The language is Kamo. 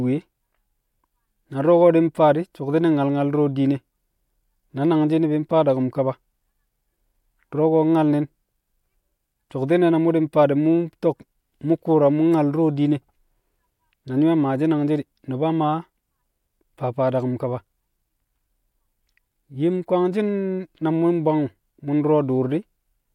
wuye. Na du̱ro̱ ko̱ di̱ mfaa di̱, so̱kti̱ne̱ nyal nyal du̱ro̱ diine, na nangshi̱ ni̱bi̱ mfaa daku̱m kaba. Du̱ro̱ ko̱ nyal ni̱n, so̱kti̱ne̱ na mu̱ mfaa di̱ mu̱ to̱k mu̱ ku̱u̱ra mu̱ nyal du̱ro̱ diine. Na nyi̱ nwe̱ maashi̱ nangshi̱ di̱, Nu̱ba Maa faa faa daku̱m kaba. Yim kwangshi̱n na mu̱ mbwang mu̱ ndu̱ro̱ du̱u̱r di̱,